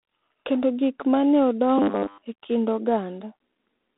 kendo gik ma ne odongo e kind oganda.